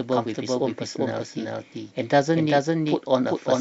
comfortable with his own personality and doesn't need put on